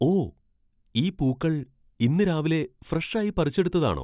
ഓ! ഈ പൂക്കൾ ഇന്ന് രാവിലെ ഫ്രഷ് ആയി പറിച്ചെടുത്തതാണോ?